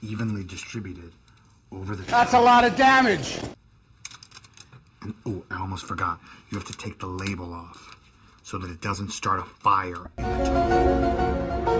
evenly distributed over the. That's top. a lot of damage. And, oh, I almost forgot. You have to take the label off so that it doesn't start a fire